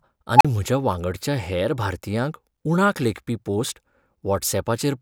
आनी म्हज्या वांगडच्या हेर भारतीयांक उणाक लेखपी पोस्ट वॉट्सयॅपाचेर